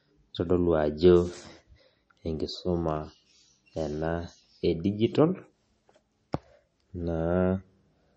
nitodolu ajo enkisuma ena e digital naa